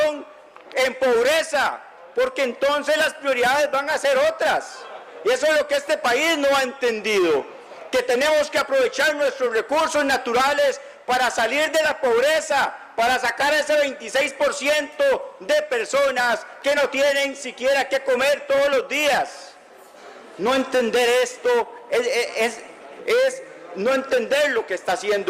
en pobreza, porque entonces las prioridades van a ser otras. Y eso es lo que este país no ha entendido que tenemos que aprovechar nuestros recursos naturales para salir de la pobreza, para sacar ese 26% de personas que no tienen siquiera que comer todos los días. No entender esto es, es no entender lo que está haciendo